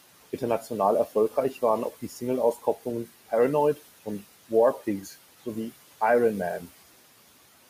International erfolgreich waren auch die Singleauskopplungen "Paranoid" und "War Pigs" sowie "Iron Man".